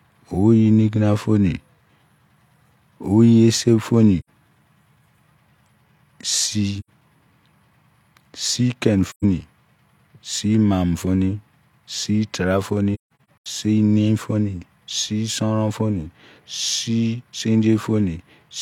oyinigina goni ovi ese goni sii sii kai soni sii mamu soni sii taru bonu sii nei soni sii soron soni sii aen diye goni